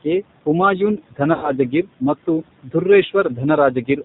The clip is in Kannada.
ಹುಮಾಯೂನ್ ಧನರಾಜಗಿರ್ ಮತ್ತು ಧುರ್ರೇಶ್ವರ್ ಧನರಾಜಗಿರ್